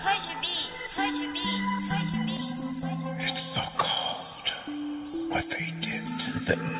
It's so cold. What they did to